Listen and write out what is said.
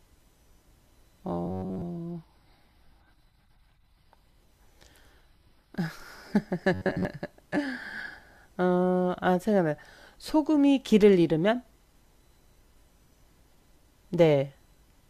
어... 어, 아, 생각나. 소금이 길을 잃으면? 네,